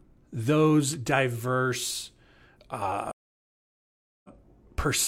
those diverse uh,